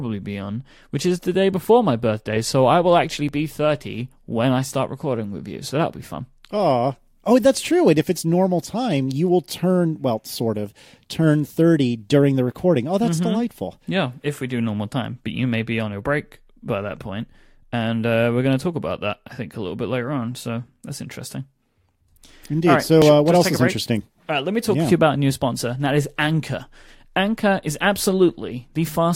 be on, which is the day before my birthday. So I will actually be 30 when I start recording with you. So that'll be fun. Aw, Oh, that's true. And if it's normal time, you will turn, well, sort of, turn 30 during the recording. Oh, that's mm-hmm. delightful. Yeah, if we do normal time. But you may be on a break by that point and uh, we're going to talk about that I think a little bit later on. So that's interesting. Indeed. Right, so uh, what else is interesting? All right, let me talk yeah. to you about a new sponsor, and that is Anchor. Anchor is absolutely the